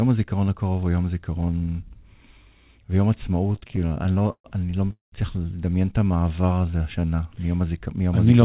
יום הזיכרון הקרוב הוא יום הזיכרון ויום עצמאות, כאילו, אני לא, אני לא מצליח לדמיין את המעבר הזה השנה, מיום, הזיכ... מיום אני לא הזיכרון